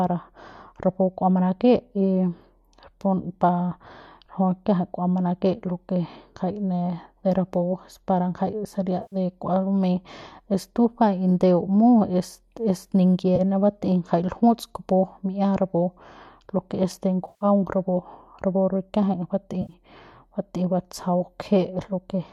para rapu kua manake y pun par rajuik kiajai kua manake lo ke ngjai ne rapu nda sania de kua lumei estufa y ndeu mu es es ningie ne bat'ei jai ljuts kupu mi'ia rapu lo ke es de ngujuaung rapu rapu re kiajai lanu'u bat'ei bat'ei batsjau kje lo ke